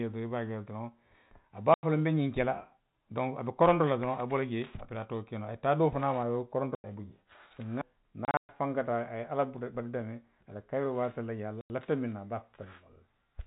i be a je la doroŋ, a be a fo la n be ňiŋ ke la, donku, a be koronto la doroŋ. a be bo la jee, aperee ate wo ke noo la. A ye taa doo fanaŋ maa, a be korontoriŋ, a ye bo jee. niŋ a, niŋ a fankata a ye ala muta pari do meŋ, a la kayiroo be a tara la jee, lafita miŋ na, a be a soto la.